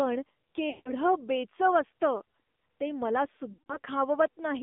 केवढं बेचव असतं, ते मलासुद्धा खाववत नाही.